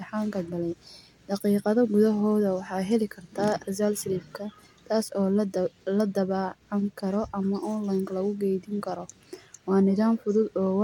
imtixaanka galay ,daqiiqado gudahooda waxaad heli kartaa result slip ka ,kaas oo la dabaacan karo ama online ka lagu keydin karo ,waa nidaam fudud oo